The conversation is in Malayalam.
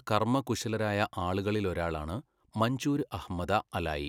കർമ്മകുശലരായ ആളുകളിലൊരാളാണ് മംജൂർ അഹമദ അലാഈ.